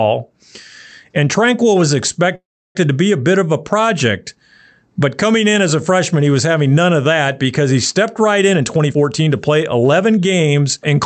all. And Tranquill was expected to be a bit of a project but coming in as a freshman, he was having none of that because he stepped right in in 2014 to play 11 games,